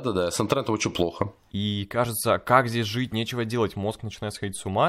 с интернетом очень плохо. И кажется, как здесь жить, нечего делать, мозг начинает сходить с ума,